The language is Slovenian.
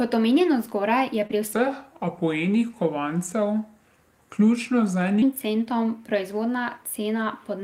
Kot omenjeno zgoraj, je pri vseh apoenih kovancev, vključno z enim centom, proizvodna cena pod